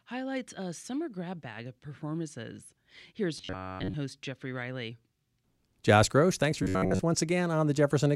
highlights a summer grab bag of performances. Here's Josh and host Geoffrey Riley. Josh Gross, thanks for joining us once again on the Jefferson